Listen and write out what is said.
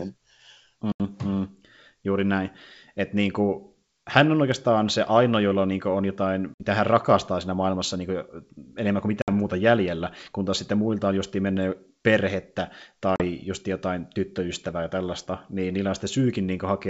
Mm-hmm. Juuri näin. Et niin kuin, hän on oikeastaan se ainoa, jolla niin on jotain, mitä hän rakastaa siinä maailmassa niin kuin, enemmän kuin mitään muuta jäljellä, kun taas sitten muilta on justiin mennyt perhettä tai just jotain tyttöystävää ja tällaista, niin niillä on sitten syykin niin hakea